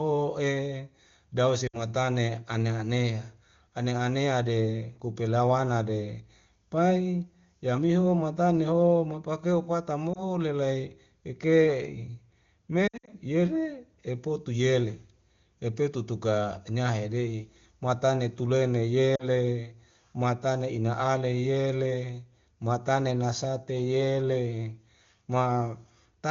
hoho'e dawese matane ane anea ane anea de kupelawana de pai yamiho matane ho mapakeo patamu lelai eke'i me yele e po tu yele epe tutuka e nya hede'i matane tulene yele matane ina ale yele matane nasate yele ma